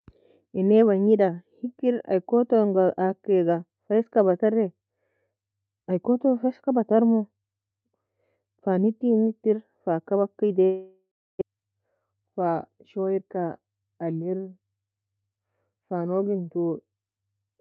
Enay bungeda? Hikr aye kotu lon agie kaga feska buterie? Aye kotu feska buter mou fa neti netr fa kabka eadur fa shoier ka alir fa nouge en tiu